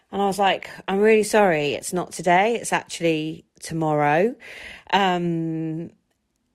And I was like, I'm really sorry, it's not today, it's actually tomorrow. Um,